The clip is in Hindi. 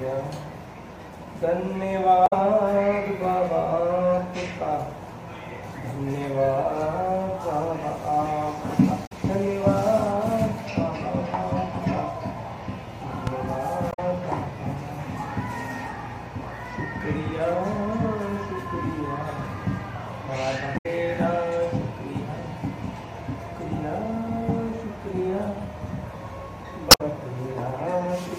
धन्यवाद